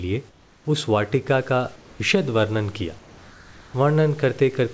लिए उस वाटिका का विशद वर्णन किया वर्णन करते करते वे